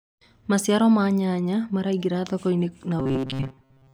maciaro ma nyanya maraingira thoko-inĩ na wũingi